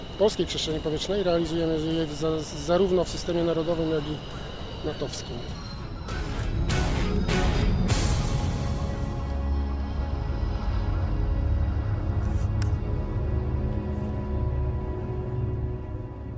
polskiej przestrzeni powietrznej, realizujemy je zarówno w systemie narodowym, jak i natowskim.